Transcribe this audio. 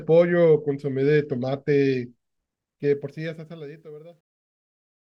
pollo, consomé de tomate, que por sí ya está saladito, ¿verdad?